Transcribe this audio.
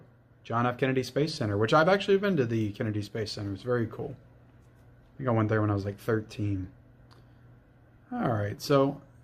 John F. Kennedy Space Center, which I've actually been to the Kennedy Space Center. It's very cool. I think I went there when I was like 13. All right, so